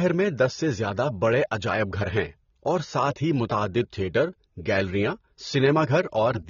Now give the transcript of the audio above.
میں دس سے زیادہ بڑے عجائب گھر ہیں، اور ساتھ ہی متعدد تھیٹر، گیلریاں، سینما گھر اور